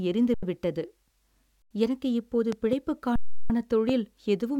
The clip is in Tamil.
எரிந்து விட்டது, எனக்கு இப்போது பிழைப்புக்கான தொழில் எதுவும்